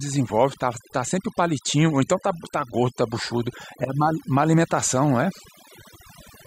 desenvolve, tá, tá sempre o palitinho, ou então tá, tá gordo, tá buchudo. É má, má alimentação, não é?